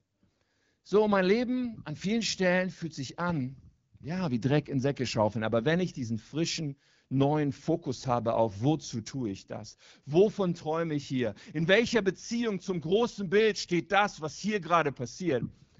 So, mein Leben an vielen Stellen fühlt sich an, ja, wie Dreck in Säcke schaufeln. Aber wenn ich diesen frischen, neuen Fokus habe auf, wozu tue ich das? Wovon träume ich hier? In welcher Beziehung zum großen Bild steht das, was hier gerade passiert?